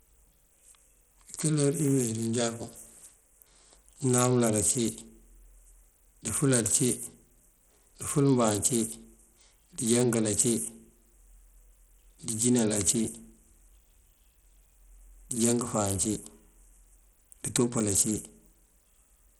Ikuloor yi meeyi ţí manjakú: dënáam uláar ací, dëfëlal cí, dëfël mbáan cí, dëjánkal ací, dëjánkal ací, dëjínal ací, dëjánk fáan cí, dëtopal ací,